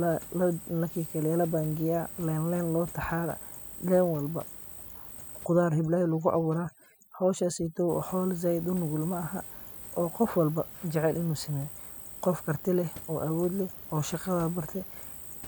oo kalekaleya, labangeya, lineline lotaxa, line walba, qudaar xeblay laguawura, xowshaseytow wa xowl zaid unugul maaxa, oo gofwalba jecel inu sameyo, gof karti leh oo awood leh, oo shagada barte,